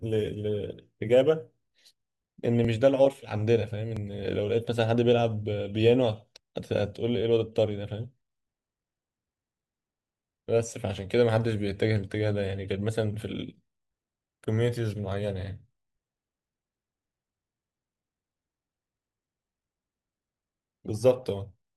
للإجابة إن مش ده العرف اللي عندنا فاهم إن لو لقيت مثلا حد بيلعب بيانو هت- هت- هتقول لي إيه الواد الطري ده فاهم بس فعشان كده محدش بيتجه الاتجاه ده يعني غير مثلا في الكوميونيتيز معينة يعني بالظبط أه